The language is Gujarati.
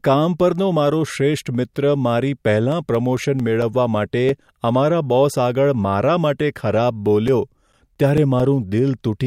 કામ પરનો મારો શ્રેષ્ઠ મિત્ર મારી પહેલાં પ્રમોશન મેળવવા માટે અમારા બોસ આગળ મારા માટે ખરાબ બોલ્યો ત્યારે મારું દિલ તૂટી